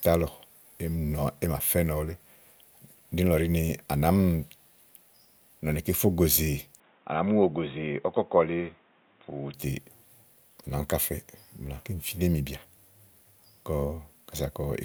zá lɔ émi nɔ éè màfɛ́nɔ wulé níìlɔ ɖíni à nàámì nɔ ni ké fɛ́ ògòzè, à nàá mu bìso éèmì bìà kɔ kása kɔ